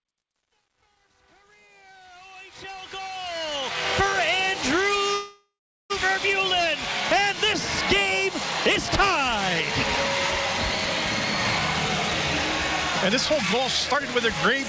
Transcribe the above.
It's the first career OHL goal for Andrew Vermeulen, and this game is tied. And this whole goal started with a great